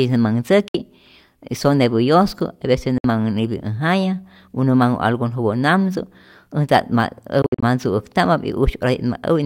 nä manh tzäki, sonepä yosku, parece nä manh nipi äj jaya u nä manh'u algun juwä namtzu, äjt nta't, ma äwi', mantzu'äkta'ma'p y usy'orati't ma äwi y